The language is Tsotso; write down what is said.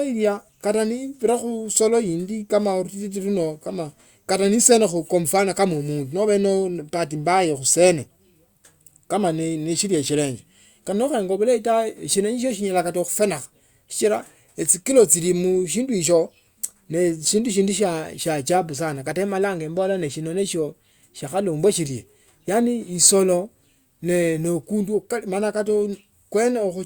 iyo kata nebira khuisolo indi kama urutitu vuno kama nesenekha kama umundu bahati mbaya ikhusene kama neshili shilenge kata noenge bulayi shilenge shinyala kata khufunikha sichila echikilo chili mshindu isyo neshindu shindi shya ajabu sana kata emala embula shindu ishyo shikhalumbwa shienena. Yaani isolo nookundu okukali mala kwene